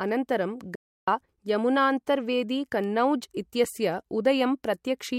अनन्तरं यमुनान्तर्वेदी कन्नौज् इत्यस्य उदयं प्रत्यक्षीचकार।